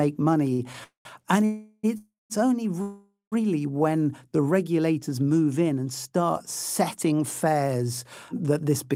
make money. And it's only really when the regulators move in and start setting fares that this